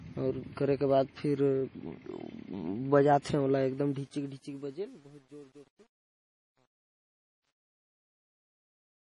करे के बाद ओकर म गाना बजे लागथे। जेकर